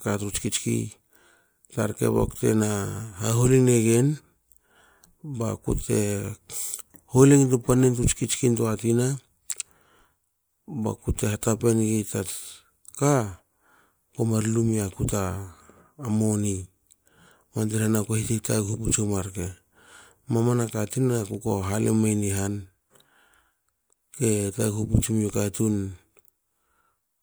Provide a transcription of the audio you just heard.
tru tski tski karke baktena haholi negen bakute hole nig tu pannen tu tskitskin tua tina. bakute hatape nigi tats ka komar lumiaku ta moni bante rhena kue hit haitaguhu puts wogma rke. Mamana ka tina kuko halemen i han ke taguhu puts miu katun